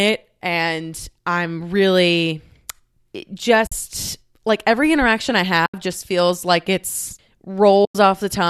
it and I'm really just like every interaction I have just feels like it's rolls off the